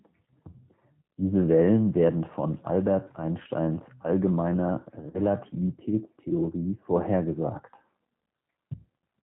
Diese Wellen werden von Albert Einsteins Allgemeiner Relativitätstheorie vorhergesagt.